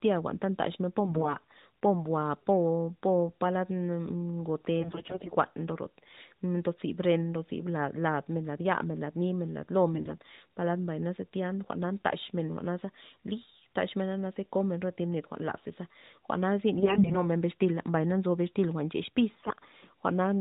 jwa'n ta ndaxmen po mbu'a- mbu'a po- po palad na ngote nzo cho thi jwa'n ndorote ndozib ren ndozib lad- ladmen lad yamen lad nimen lad lomen lad palad mbay naze tya jwa'na ndaxmen jwa'na za lij taxmena naze komen re thib ned jwa'n lazei za jwa'na zyn ya nly numen bixtila mbay na nzo bixtya jwa'n dazmen pis za jwa'na